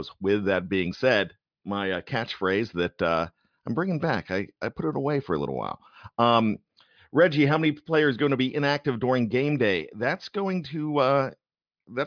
With that being said, my uh, catchphrase that uh, I'm bringing back, I, I put it away for a little while. Um, Reggie, how many players going to be inactive during game day? That's going to uh, that's